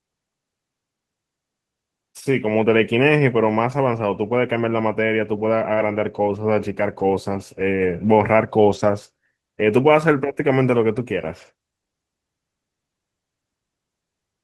Sí, como telequinesis, pero más avanzado. Tú puedes cambiar la materia, tú puedes agrandar cosas, achicar cosas, eh, borrar cosas. Eh, tú puedes hacer prácticamente lo que tú quieras.